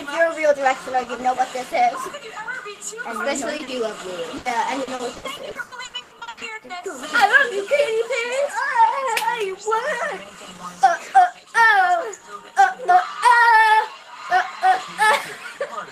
you're a real director, like, you know what this is. Especially if you love Lulu. Yeah, and you know what this Thank is. I love you, Katy Perry. Hey, ah, what? Uh, uh, oh, uh, uh, uh, uh, uh, uh.